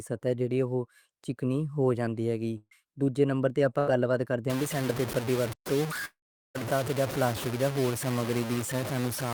جیہڑی اوہ چکنی ہو جان دی اے۔ دوجے نمبر تے آپاں سینٹ پیپر دی ورتوں یا طرح طرح دیاں پلاسٹک دیاں مادیاں تے صاف